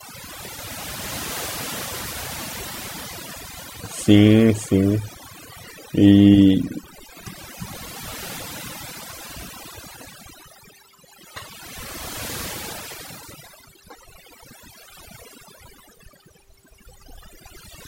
Sim, sim. E